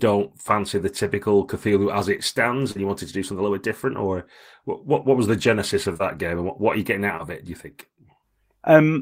don't fancy the typical Cthulhu as it stands, and you wanted to do something a little bit different, or what? What, what was the genesis of that game, and what, what, are you getting out of it? Do you think? Um,